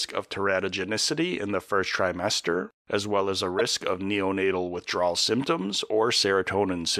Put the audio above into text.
of teratogenicity in the first trimester, as well as a risk of neonatal withdrawal symptoms or serotonin